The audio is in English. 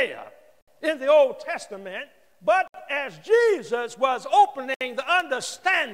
in the Old Testament but as Jesus was opening the understanding